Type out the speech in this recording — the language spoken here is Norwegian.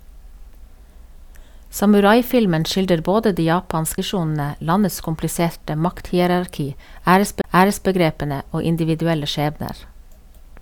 Samuraifilmen skildrer både de japanske krigertradisjonene, landets kompliserte makthierarki, æresbegrepene og individuelle skjebner.